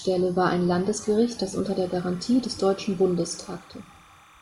war ein Landesgericht, das unter der Garantie des Deutschen Bundes tagte.